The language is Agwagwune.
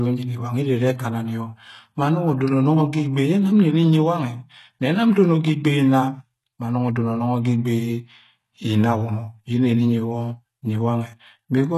unyini wange ere erẹ ekana ni o! Ma nọngo dọnọ nọngo ga igbei yẹ nne nni nyi wangẹ. Nẹ nam ndono ga igbei inam, ma nongo dọnọ nọngọ, ga igbei yẹ nam nne nni nyi wangẹ nẹ nam ndono ga igbei inam, ma no̱ngọ dono no̱ngo ga igbei inawọngo yẹ nni nyi wangr. Because